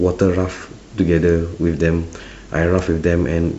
water raft together with them I raft with them and